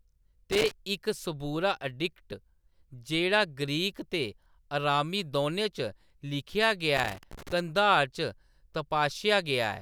ते इक सबूरा एडिक्ट, जेह्‌‌ड़ा ग्रीक ते अरामी दौनें च लिखेआ गेआ ऐ, कंधार च तपाशेआ गेआ ऐ।